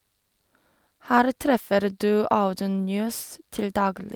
Her treffer du Audun Njøs til daglig.